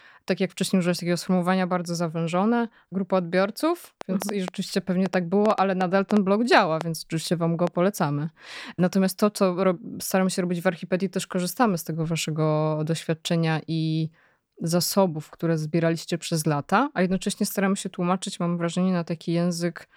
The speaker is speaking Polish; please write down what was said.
tak jak wcześniej użyłeś takiego sformułowania, bardzo zawężone. Grupa odbiorców, więc mhm. i rzeczywiście pewnie tak było, ale nadal ten blog działa, więc oczywiście wam go polecamy. Natomiast to, co staramy się robić w Archipedii, też korzystamy z tego waszego doświadczenia i zasobów, które zbieraliście przez lata, a jednocześnie staramy się tłumaczyć, mam wrażenie, na taki język